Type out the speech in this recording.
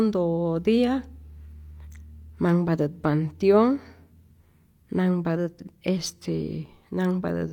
segudo dia, manhpatät pantionh, nanhpatät este, nanhpatät